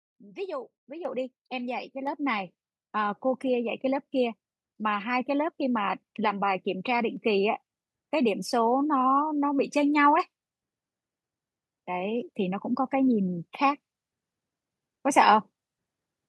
ví dụ, ví dụ đi, em dạy cái lớp này, à, cô kia dạy cái lớp kia mà hai cái lớp khi mà làm bài kiểm tra định kỳ á cái điểm số nó nó bị chênh nhau ấy đấy thì nó cũng có cái nhìn khác có sợ không